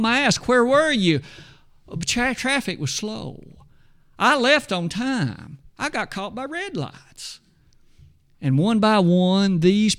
ask, "Where were you?" Tra- traffic was slow. I left on time. I got caught by red lights. And one by one, these